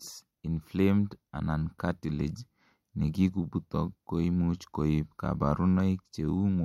inflamed anan cartilage nekibutok koimuch koib kaborunoik cheu